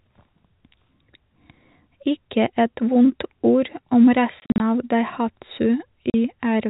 Ikke et vondt ord om resten av Daihatsu YRV.